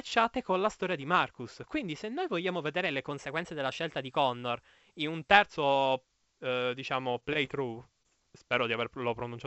intrecciate con la storia di Marcus. Quindi se noi vogliamo vedere le conseguenze della scelta di Connor in un terzo, eh, diciamo, playthrough, spero di averlo pronunciato